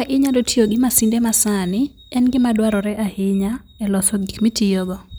inyalo tiyo gi masinde masani en gima dwarore ahinya e loso gik mitiyogo.